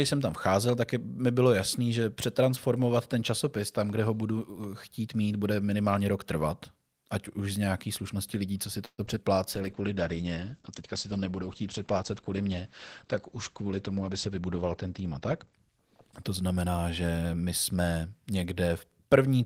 když jsem tam vcházel, tak mi bylo jasný, že přetransformovat ten časopis tam, kde ho budu chtít mít, bude minimálně rok trvat ať už z nějaký slušnosti lidí, co si to předpláceli kvůli Darině a teďka si to nebudou chtít předplácet kvůli mně, tak už kvůli tomu, aby se vybudoval ten tým a tak. To znamená, že my jsme někde v první